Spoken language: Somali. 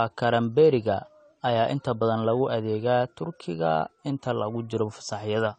karamberriga ayaa inta badan lagu adeegaa turkiga inta lagu jiro fasaxyada.